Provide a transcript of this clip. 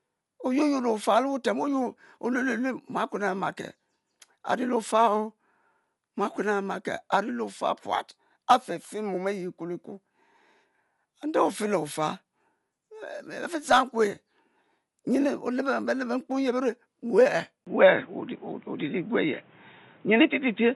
o’yuo yuor le o’fa ke-wutem, o’ yuor muakuen amakie ain le o’fa, muam ama kie ari le o’fa puat, a’fe fe mom ayi e’kuolikuo, nde o’fe le o’fa efe Izang kue nyen belebo bekpom ye berue’we e’ we’e, we oii le-Igu aye, nyen le’ pie’ pie’ pie